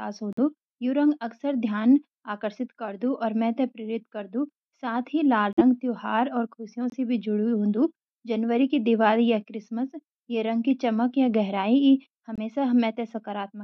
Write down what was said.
एहसास होंदु। यु रंग अक्सर ध्यान नकरसित क्रदु और मेटे प्रेरिट करदु। साथ ही ला रंग त्यौहार और खुशियों सी भी जुड़ूं हों दु छ, जनवरी की दिवाली या क्रिसमस। ये रंग की चमक या गहरा ई हमेंसा मेते साकारात्मक